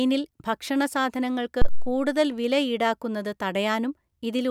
ട്രെയിനില്‍ ഭക്ഷണ സാധനങ്ങള്‍ക്ക് കൂടുതല്‍ വില ഈടാക്കുന്നത് തടയാനും ഇതിലൂടെ